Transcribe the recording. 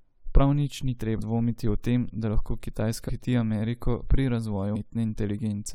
Prav nič ni treba dvomiti o tem, da lahko Kitajska prehiti Ameriko pri razvoju umetne inteligence.